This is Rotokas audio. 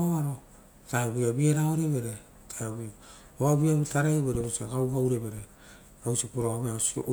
oaro oa ovutavu ia vi eraorevere, ovuta vuia oavuia tavaiuvere vosia gaugaureve raoisio purau aveao